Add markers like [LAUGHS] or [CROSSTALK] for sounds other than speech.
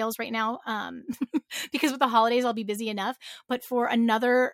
sales right now um, [LAUGHS] because with the holidays I'll be busy enough. But for another